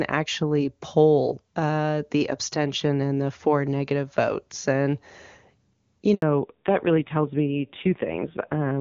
actually poll uh, the abstention and the four negative votes. And, you know, that really tells me two things. Um,